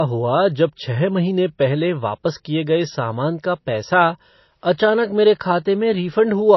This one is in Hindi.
हुआ जब छः महीने पहले वापस किए गए सामान का पैसा अचानक मेरे खाते में रिफ़ंड हुआ।